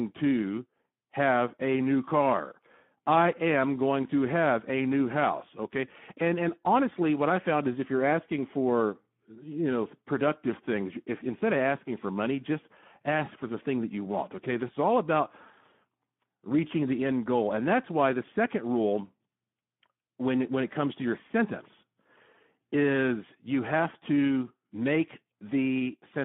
to have a new car. I am going to have a new house. Okay. And, and honestly, what I found is if you're asking for you know productive things if instead of asking for money just ask for the thing that you want okay this is all about reaching the end goal and that's why the second rule when when it comes to your sentence is you have to make the